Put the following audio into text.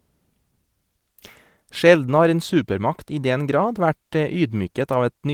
Sjelden har en supermakt i den grad vært ydmyket av et